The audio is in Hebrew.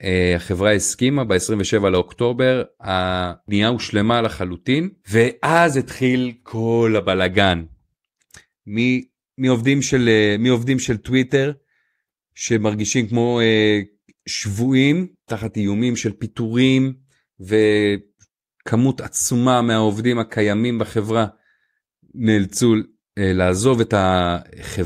Uh, החברה הסכימה ב-27 לאוקטובר, הבנייה הושלמה לחלוטין, ואז התחיל כל הבלגן. מעובדים של, אה, מעובדים של טוויטר, שמרגישים כמו uh, שבויים תחת איומים של פיטורים וכמות עצומה מהעובדים הקיימים בחברה נאלצו אה, לעזוב את החברה.